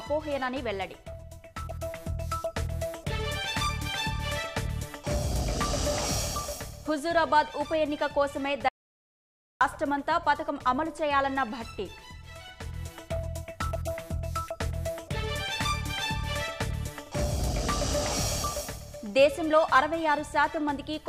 అపోహేనని వెల్లడి హుజూరాబాద్ ఉప ఎన్నిక కోసమే రాష్ట్రమంతా పథకం అమలు చేయాలన్న భట్టి దేశంలో అరవై ఆరు శాతం మందికి